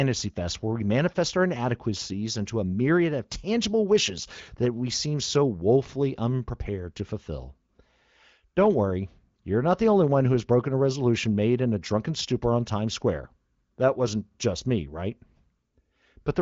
fantasy fest where we manifest our inadequacies into a myriad of tangible wishes that we seem so woefully unprepared to fulfill. Don't worry, you're not the only one who has broken a resolution made in a drunken stupor on Times Square. That wasn't just me, right? But the